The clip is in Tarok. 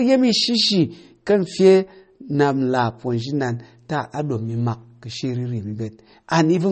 iya̱m ishishi ka̱t te nnap là aponzhinan ta te a ɗom mi mal là shi irirì mi byet and i